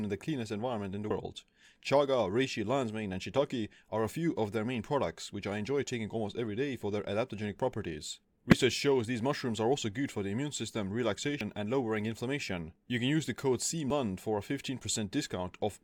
in the cleanest environment in the world. Chaga, Reishi, lion's mane, and shiitake are a few of their main products, which I enjoy taking almost every day for their adaptogenic properties. Research shows these mushrooms are also good for the immune system, relaxation, and lowering inflammation. You can use the code SIIMLAND for a 15% discount of